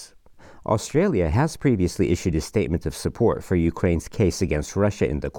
Australia has previously issued a statement of support for Ukraine's case against Russia in the